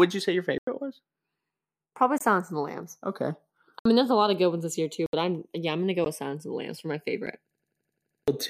would you say your favorite was? Probably Silence of the Lambs. Okay. mean, there's a lot of good ones this year too, but I'm yeah, I'm gonna go with Silence of the Lambs for my favorite. will